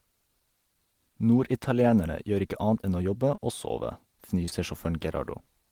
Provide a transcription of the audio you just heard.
- Norditalienere gjør ikke annet enn å jobbe og sove, fnyser sjåføren Gerardo.